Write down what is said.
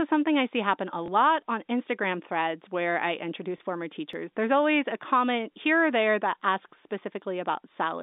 is something I see happen a lot on Instagram threads where I introduce former teachers. There's always a comment here or there that asks specifically about salary.